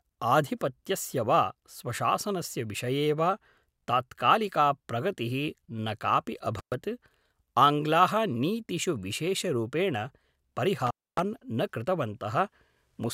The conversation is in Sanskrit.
आधिपत्यस्य वा स्वशासनस्य विषये वा तात्कालिका प्रगतिः न कापि अभवत्, आङ्ग्लाः नीतिषु विशेषरूपेण परिहारान् न कृतवन्तः,